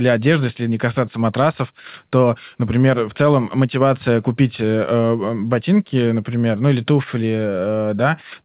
для одежды, если не касаться матрасов, то, например, в целом мотивация купить э, э, ботинки, например, ну или туфли, э, да,